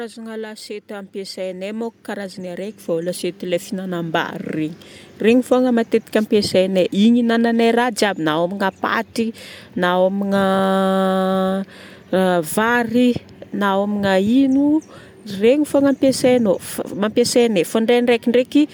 Karazagna lasiety ampiasaignay moko karazagny araiky fogna. Lasiety le fihinagnam-bary regny. Regny fogna matetika ampiasaignay. Igny inagnanay raha jiaby na homagna paty, na homagna vary na homagna ino. Regny fogna ampiasainô, ampiasainay. Fa ndraindraiky ndraiky